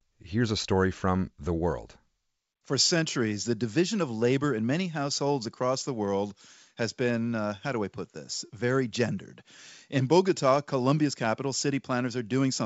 Here's a story from The World. For centuries, the division of labor in many households across the world has been, uh, how do I put this, very gendered. In Bogota, Colombia's capital, city planners are doing